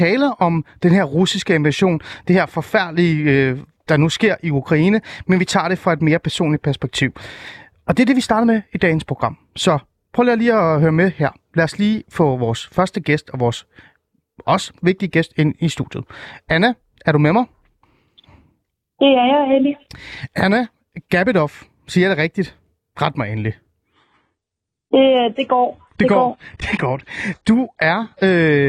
tale om den her russiske invasion, det her forfærdelige, øh, der nu sker i Ukraine, men vi tager det fra et mere personligt perspektiv. Og det er det, vi starter med i dagens program. Så prøv lige at høre med her. Lad os lige få vores første gæst og vores også vigtige gæst ind i studiet. Anna, er du med mig? Det er jeg, Ellie. Anna Gabidoff, siger jeg det rigtigt? Ret mig endelig. Det, øh, det går. Det, det går. går. Det er godt. Du er øh,